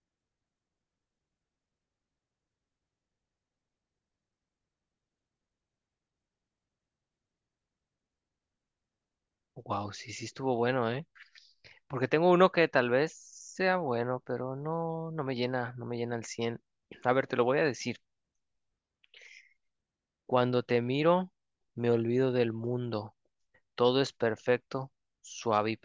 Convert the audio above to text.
Wow, sí, sí estuvo bueno, ¿eh? Porque tengo uno que tal vez sea bueno, pero no, no me llena, no me llena al 100. A ver, te lo voy a decir. Cuando te miro, me olvido del mundo. Todo es perfecto, suave y